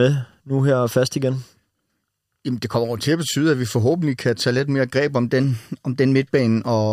med nu her fast igen? Jamen, det kommer over til at betyde, at vi forhåbentlig kan tage lidt mere greb om den, om den midtbane, og,